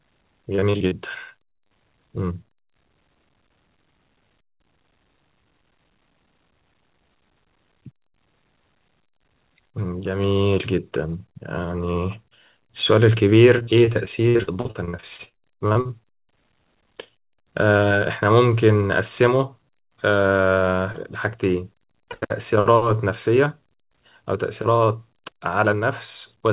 جميل جدا مم. مم. جميل جدا يعني السؤال الكبير إيه تأثير الضغط النفسي تمام آه إحنا ممكن نقسمه آه لحاجتين تأثيرات نفسية أو تأثيرات على النفس